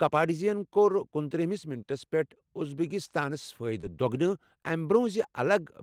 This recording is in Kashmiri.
کپاڈزے یَن کوٚر کُنترٕہمس منٹَس پیٹھ ازبکستانُک فٲیدٕ دۄگنہٕ، اَمہِ برٛۄنٛہہ زِ الگ